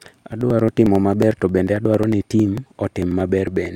Adwaro timo maber to bende adwaro ni tim otim maber bende